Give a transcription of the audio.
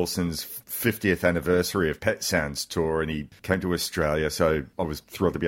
Wilson's 50th anniversary of Pet Sounds Tour, and he came to Australia. So I was thrilled to be